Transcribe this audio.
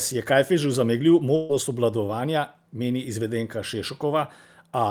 je Kajfežu zameglil možnost obvladovanja, meni izvedenka Šešokova, a,